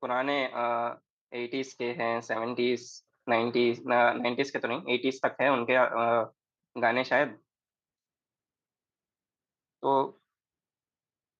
पुराने एटीज के हैं सेवेंटीज नाइन्टीज नाइन्टीज के तो नहीं एटीज तक हैं उनके अ, गाने शायद तो